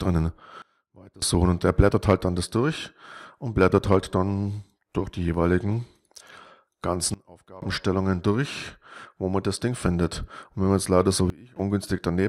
drinnen weiter suchen. Und er blättert halt dann das durch und blättert halt dann durch die jeweiligen ganzen Aufgabenstellungen durch, wo man das Ding findet. Und wenn man jetzt leider so wie ich ungünstig daneben